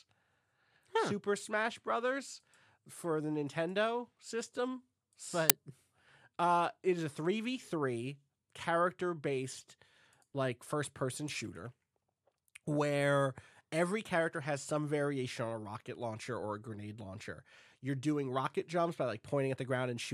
huh. Super Smash Brothers for the Nintendo system. But uh, it is a 3v3 character based, like first person shooter where Every character has some variation on a rocket launcher or a grenade launcher. You're doing rocket jumps by like pointing at the ground and